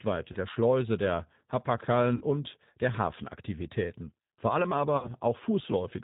Sichtweite der Schleuse, der Hapakallen und der Hafenaktivitäten. Vor allem aber auch fußläufig